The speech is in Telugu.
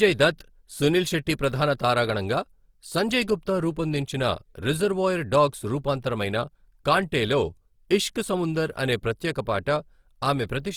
దత్, సునీల్ శెట్టి ప్రధాన తారాగణంగా, సంజయ్ గుప్తా రూపొందించిన 'రిజర్వాయర్ డాగ్స్' రూపాంతరమైన కాంటేలో 'ఇష్క్ సముందర్' అనే ప్రత్యేక పాట ఆమె ప్రతిష్టను